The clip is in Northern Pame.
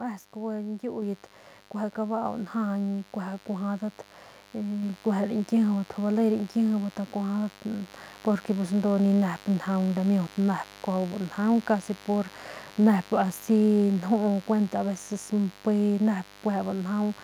mesku bi ñkiuyet bi kabau njajañ kabau kuajadat rañkiji mjau bale rañkiji kuajadat porque pus ndudat ni nep njaung dimiut nep casi pur nep asi nju kuent aveces mpe nep